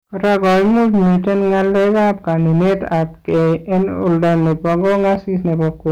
Kora koimuchi miten ngalekab kaninetab kee en oldo nebo kong'assis nebo